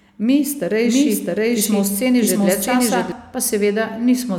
Mi, starejši, ki smo v sceni že dlje časa, pa seveda nismo